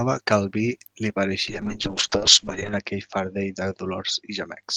que el vi li pareixia menys gustós veient aquell fardell de dolors i gemecs.